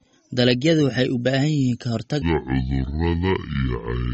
Dalagyadu waxay u baahan yihiin ka-hortagga cudurrada iyo